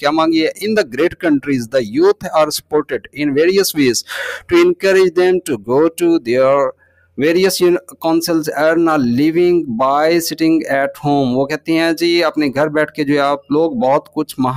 क्या मांगी है in the great countries the youth are supported in various ways to encourage them to go to their various councils earn a living by sitting at home वो कहती हैं जी अपने घर बैठ के जो है आप लोग बहुत कुछ